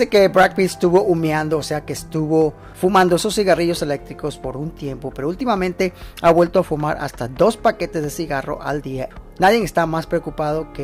que Brad Pitt estuvo humeando, o sea que estuvo fumando esos cigarrillos eléctricos por un tiempo, pero últimamente ha vuelto a fumar hasta dos paquetes de cigarro al día. Nadie está más preocupado